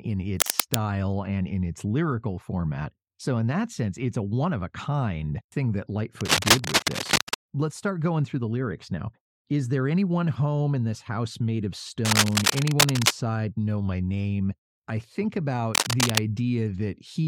in its style and in its lyrical format. So, in that sense, it's a one of a kind thing that Lightfoot did with this. Let's start going through the lyrics now. Is there anyone home in this house made of stone? Anyone inside know my name? I think about the idea that he